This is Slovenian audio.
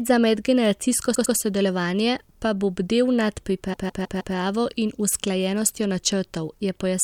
za medgeneracijsko sodelovanje pa bo bdel nad pripravo in usklajenostjo načrtov, je